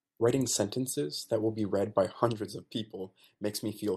Writing sentences that will be read by hundreds of people makes me feel